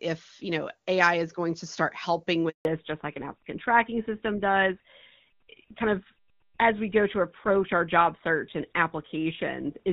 if you know AI is going to start helping with this, just like an applicant tracking system does, kind of as we go to approach our job search and applications, is